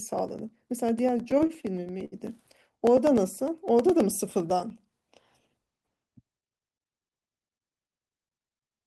sağlanır. Mesela diğer Joy filmi miydi? Orada nasıl? Orada da mı sıfırdan?